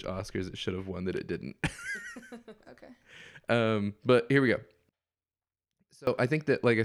Oscars it should have won that it didn't. okay. Um, but here we go. So I think that, like I